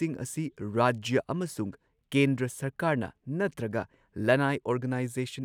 ꯑꯁꯤ ꯔꯥꯖ꯭ꯌ ꯑꯃꯁꯨꯡ ꯀꯦꯟꯗ꯭ꯔ ꯁꯔꯀꯥꯔꯅ ꯅꯠꯇ꯭ꯔꯒ ꯂꯅꯥꯏ ꯑꯣꯔꯒꯥꯅꯥꯏꯖꯦꯁꯟ